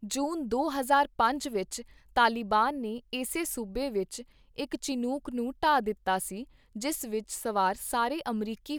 ਜੂਨ ਦੋ ਹਜ਼ਾਰ ਪੰਜ ਵਿੱਚ ਤਾਲਿਬਾਨ ਨੇ ਇਸੇ ਸੂਬੇ ਵਿੱਚ ਇੱਕ ਚਿਨੂਕ ਨੂੰ ਢਾਹ ਦਿੱਤਾ ਸੀ, ਜਿਸ ਵਿੱਚ ਸਵਾਰ ਸਾਰੇ ਅਮਰੀਕੀ